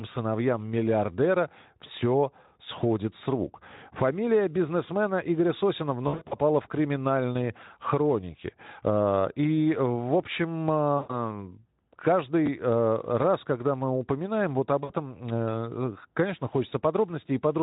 сыновьям миллиардера все сходит с рук? Фамилия бизнесмена Игоря Сосина вновь попала в криминальные хроники. А, и, в общем, а, каждый а, раз, когда мы упоминаем вот об этом, э, конечно, хочется подробностей. И